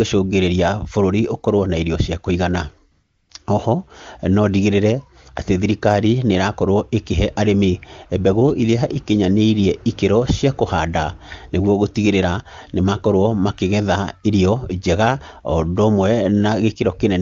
ũngĩcũngĩrĩria bũrũri ũkorwo na irio cia kũigana. Oho, no ndigĩrĩre, atĩ thirikari nĩ ĩrakorwo ĩkĩhe arĩmi mbegũ irĩa ikinyanĩirie ikĩro cia kũhanda. Nĩguo gũtigĩrĩra, nĩ makorwo makĩgetha irio njega, o ũndũ ũmwe na gĩkĩro kĩnene